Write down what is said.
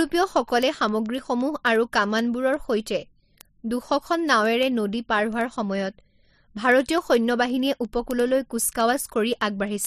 ইউৰোপীয়সকলে সামগ্ৰীসমূহ আৰু কামানবোৰৰ সৈতে দুশ খন নাৱেৰে নদী পাৰ হোৱাৰ সময়ত ভাৰতীয় সৈন্যবাহিনীয়ে উপকূললৈ কুচকাৱাজ কৰি আগবাঢ়িছিল।